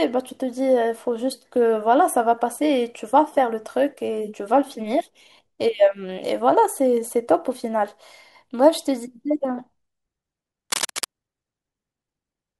bah, tu te dis, il faut juste que voilà, ça va passer et tu vas faire le truc et tu vas le finir. Et, euh, et voilà, c'est, c'est top au final. moi je te dis